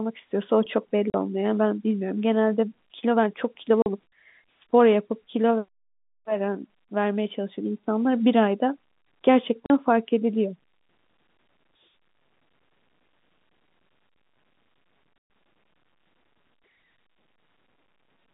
istiyorsa o çok belli olmuyor. Yani ben bilmiyorum. Genelde kilo ver çok kilolu olup spor yapıp kilo veren vermeye çalışan insanlar bir ayda gerçekten fark ediliyor.